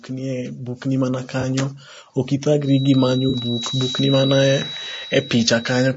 buk nimana kanyo ok ithagri gimanyo buk buk nimana e picha kanyo